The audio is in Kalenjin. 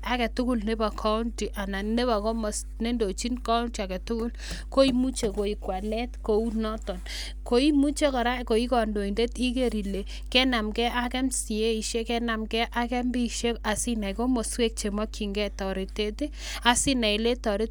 aketukul nebo kaonti ala nebo komosto nendochin ksonti aketukul koimuche koib walet kou noton koimuche kora koi kandoindet iker ile kebsmkei ak mceishek kenamjei ak mpiishek ssinai kamaswek chemokyin kei toretet ii asinai oletoretitoi